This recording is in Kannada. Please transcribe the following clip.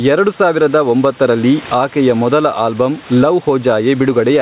ಎರಡು ಸಾವಿರದ ಒಂಬತ್ತರಲ್ಲಿ, ಆಕೆಯ ಮೊದಲ ಆಲ್ಬಂ ಲವ್ ಹೋ ಜಾಯೇ ಬಿಡುಗಡೆಯಾಯಿತು.